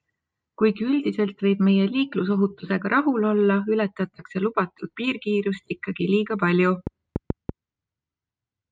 Kuigi üldiselt võib meie liiklusohutusega rahul olla, ületatakse lubatud piirkiirust ikka liiga palju.